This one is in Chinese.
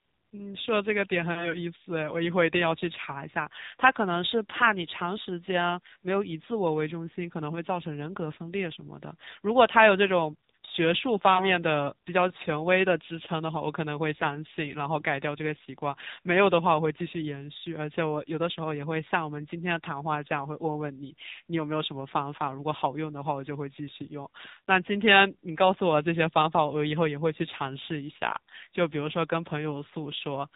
你说这个点很有意思诶，我一会一定要去查一下。他可能是怕你长时间没有以自我为中心，可能会造成人格分裂什么的。如果他有这种学术方面的比较权威的支撑的话，我可能会相信，然后改掉这个习惯。没有的话，我会继续延续。而且我有的时候也会像我们今天的谈话这样，会问问你，你有没有什么方法？如果好用的话，我就会继续用。那今天你告诉我这些方法，我以后也会去尝试一下。就比如说跟朋友诉说，